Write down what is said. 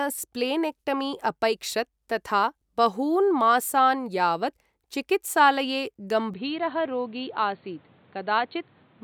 splenectomy अपैक्षत तथा बहून् मासान् यावत् चिकित्सालये गम्भीरः रोगी आसीत्, कदाचित्